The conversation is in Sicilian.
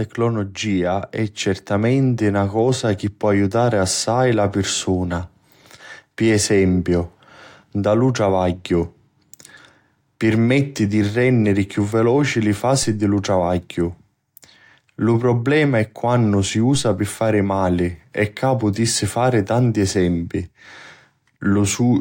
tecnologia è certamenti na cosa chi po aiutari assai la pirsuna, pi esempiu, nta lu travagghiu. Pirmetti di renniri chiù veloci li fasi di lu travagghiu. Lu prublema è quannu si usa pi fari mali e cca putissi fari tanti esempi.